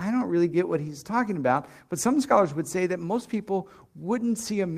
I don't really get what he's talking about. But some scholars would say that most people wouldn't see a